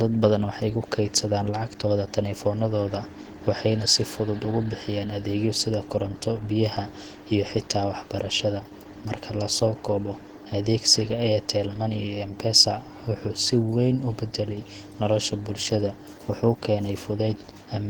dad badan waxay kukedsadan lacagtooda talefoonadoda, waxayna si fudud ugu bixiyan adeegya sida koronto, biyaha iyo xita wax barashada, marka laso kobo adeegsiga airtel money iyo mpesa wuxuu si weyn u badale nolosha bulshada ,wuxuu keeney fudud